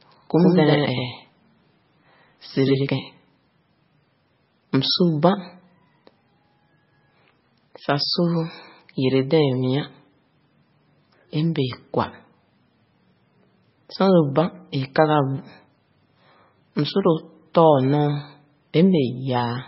kum dɛnɛ ēē sere kén, m’su bān, egaga bn, m’su ló tór nɔɔ é m’yaa,